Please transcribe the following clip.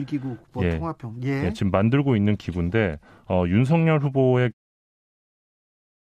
기구, 뭐 예. 통합형. 예. 예. 지금 만들고 있는 기구인데 어, 윤석열 후보의 경우는 어, 시간이